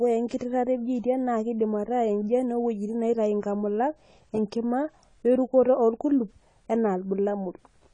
engitirata e HIV na kindim ataa enjian oweujitin naitayu inkamulat ,enkima, o-rukoto olkulupi ena ilbulabul.